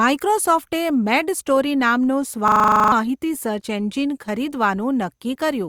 માઇક્રોસોફ્ટે MedStory નામનું સ્વાસ્થ્ય માહિતી સર્ચ એન્જિન ખરીદવાનું નક્કી કર્યું.